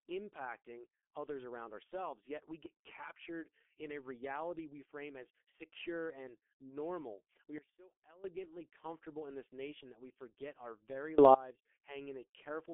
impacting others around ourselves. Yet we get captured in a reality we frame as secure and normal. We are so elegantly comfortable in this nation that we forget our very lives hang in a careful